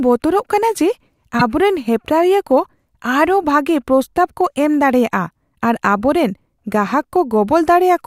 ᱵᱚᱛᱚᱨᱚᱜ ᱠᱟᱱᱟ ᱡᱮ ᱟᱵᱚᱨᱮᱱ ᱦᱮᱯᱨᱟᱣᱤᱭᱟᱹ ᱠᱚ ᱟᱨᱦᱚᱸ ᱵᱷᱟᱜᱮ ᱯᱨᱚᱥᱛᱟᱵᱽ ᱠᱚ ᱮᱢ ᱫᱟᱲᱮᱭᱟᱜᱼᱟ ᱟᱨ ᱟᱵᱚᱨᱮᱱ ᱜᱟᱦᱟᱠ ᱠᱚ ᱜᱚᱵᱚᱞ ᱫᱟᱲᱮ